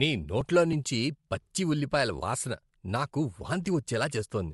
నీ నోట్లోంచి పచ్చి ఉల్లిపాయల వాసన నాకు వాంతి వచ్చేలా చేస్తోంది.